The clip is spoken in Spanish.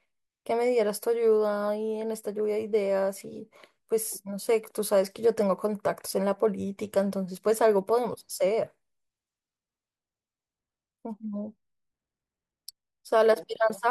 que me dieras tu ayuda y en esta lluvia de ideas y pues no sé, tú sabes que yo tengo contactos en la política, entonces pues algo podemos hacer. Ujú. O sea, la esperanza,